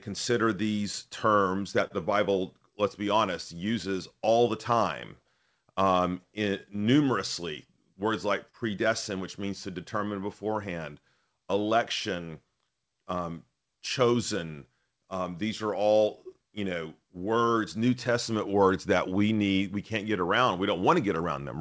consider these terms that the Bible, let's be honest, uses all the time, um, in, numerously. Words like predestined, which means to determine beforehand, election, um, chosen. Um, these are all, you know, words, New Testament words that we need. We can't get around. We don't want to get around them,